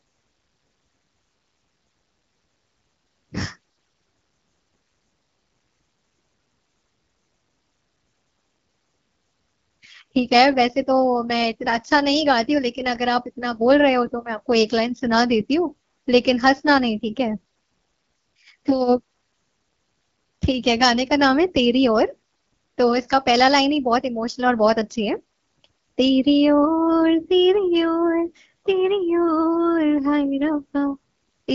ठीक है वैसे तो मैं इतना अच्छा नहीं गाती हूँ लेकिन अगर आप इतना बोल रहे हो तो मैं आपको एक लाइन सुना देती हूँ लेकिन हंसना नहीं ठीक है तो ठीक है गाने का नाम है तेरी ओर तो इसका पहला लाइन ही बहुत इमोशनल और बहुत अच्छी है तेरी ओर तेरी ओर तेरी ओर हाय रब्बा